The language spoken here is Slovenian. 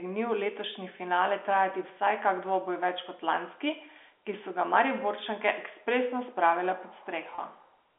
utegnil letošnji finale trajati vsaj kak dvoboj več kot lanski, ki so ga Mariborčanke ekspresno spravile pod streho.